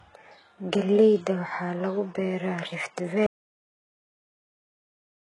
Galleyda waxaa lagu beeraa Rift Valley